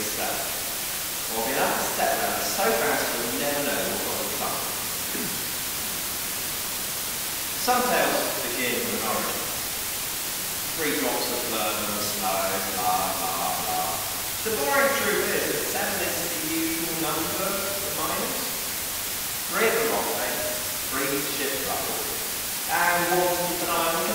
yourself, or be up a step down so fast you'll never know what got your tongue. Some tales begin with an origin. Three drops of blood on the snow, blah, blah, blah. The boring truth is that seven is the usual number the miners, three at the rock face, three to shift rubble, and one to keep an eye on the